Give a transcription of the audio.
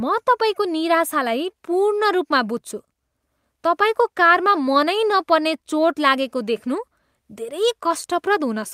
म तपाईँको निराशालाई पूर्ण रूपमा बुझ्छु। तपाईँको कारमा मनै नपर्ने चोट लागेको देख्नु धेरै कष्टप्रद हुन